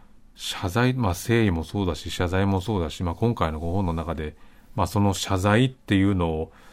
謝罪、まあ、誠意もそうだし謝罪もそうだし、まあ、今回のご本の中で、まあ、その謝罪っていうのを、